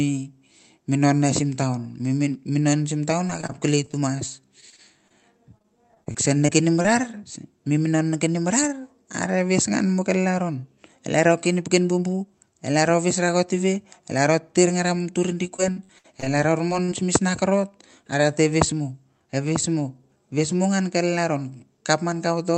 simi kenono simi taun minon simtaun akap kelei tumas action i kim marar me minon nekin ra marar an whis ngan mute laron laro puikin bubu alro whis rakot eve alro tir nge arete whis mu eh whis mu whis mu ngan a laron kap man wata